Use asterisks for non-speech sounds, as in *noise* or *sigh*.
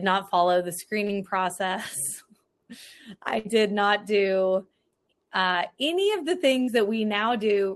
not follow the screening process. *laughs* I did not do uh, any of the things that we now do